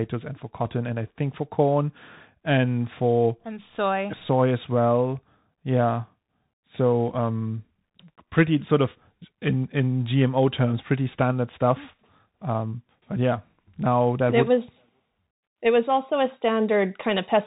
and for cotton, and I think for corn, and for and soy, soy as well. Yeah, so um, pretty sort of in in GMO terms, pretty standard stuff. Um, but yeah, now that it would- was it was also a standard kind of